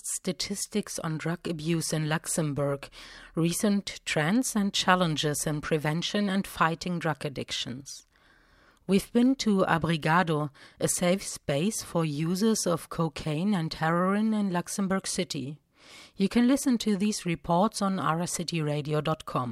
statistics on drug abuse in Luxembourg, recent trends and challenges in prevention and fighting drug addictions. We've been to Abrigado, a safe space for users of cocaine and heroin in Luxembourg City. You can listen to these reports on aracityradio.com.